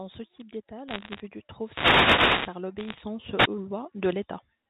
Dans ce type d'État, l'individu trouve sa liberté par l'obéissance aux lois de l'État.